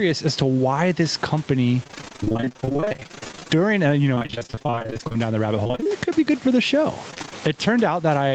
as to why this company went away during, and uh, you know, I justify this going down the rabbit hole. It could be good for the show. It turned out that I